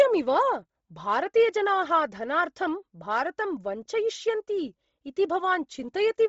भारतीयजनाः धनार्थं भारतं वञ्चयिष्यन्ति इति भवान् चिन्तयति